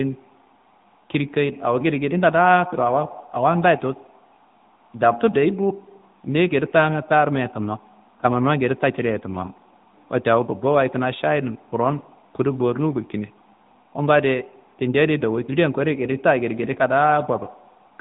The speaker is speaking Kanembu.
n, kiri keyi n, awo gedeged kadaa koro awa awangayi to dartu dayi bo niyi gede tatarme ye tuma, kamanumayi gede taciriya ye tuma. Wette awo gurgowaye šayi- n, kuro n, kudu bori ngulkine. Ongo adiye tendi adi dulian koreyi gede ta gedegede kada kor,